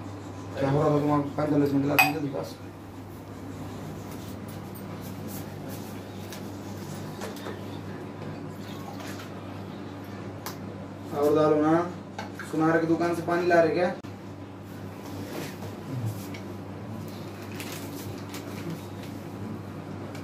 क्या हो रहा है तुम्हारा कान चलो इसमें गिलास में पास और दारू ना सुनार की दुकान से पानी ला रहे क्या